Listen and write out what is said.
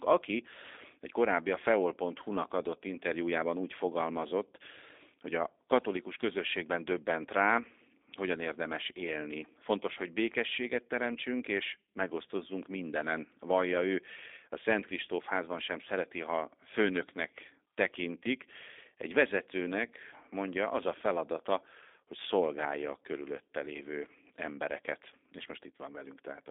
aki egy korábbi a feol.hu-nak adott interjújában úgy fogalmazott, hogy a katolikus közösségben döbbent rá, hogyan érdemes élni. Fontos, hogy békességet teremtsünk, és megosztozzunk mindenen. Vallja ő, a Szent Kristóf házban sem szereti, ha főnöknek tekintik. Egy vezetőnek, mondja, az a feladata, hogy szolgálja a körülötte lévő embereket. És most itt van velünk tehát a